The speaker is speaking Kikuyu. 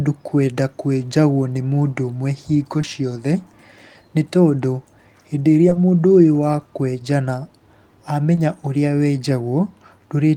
kwenda kwenjagwo nĩ mũndũ ũmwe hingo ciothe, nĩ tondũ, hĩndĩ ĩrĩa mũndũ ũyũ akwenja na amenya ũrĩa wenjagwo,